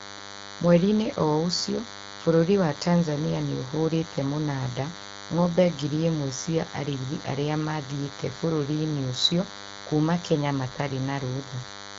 Mweriinĩ oũcio bũrũri wa Tanzania nĩũhũrĩte mũnada ng'ombe ngiri ĩmwe cia arĩithi arĩa mathiĩte bũrũriinĩ ucio kuma Kenya matarĩ na rũtha